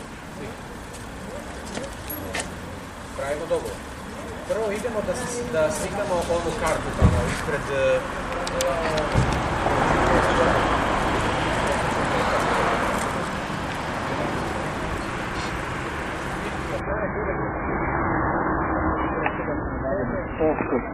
Pravimo dogovor. Prvo idemo da, da slikamo onu kartu tamo ispred to